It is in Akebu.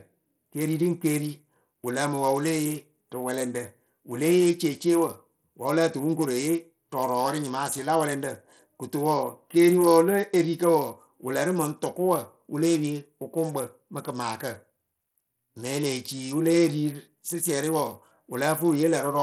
kerirɨŋkeri wɨ lǝǝmɨ wǝ wɨ lée yee rɨ wɛlɛŋɖǝ wɨ lée yee ceceewǝ wǝ wɨ lǝ tɨ wɨŋ kore yee rɔɔrɔwǝ rɨ nyɩmasɩ la wɛlɛŋɖǝ. kɨto keriwǝ le erikǝ wɔɔ wɨ lǝrɨ mɨŋ tʊkʊwǝ wɨ le pie wɨkʊŋkpǝ mɨ kɨmaakǝ mɨŋ e lee ci wɨ le ri sɩsɩɛrɩ wɔɔ, wɨ lǝ fɨ wɨ yee lǝ rɨ